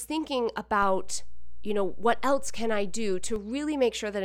thinking about, you know, what else can I do to really make sure that